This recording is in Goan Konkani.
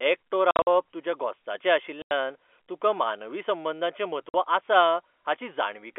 एकटो रावप तुज्या घोस्ताचें आशिल्ल्यान तुकां मानवी संबंदाचें म्हत्व आसा हाची जाणविकायच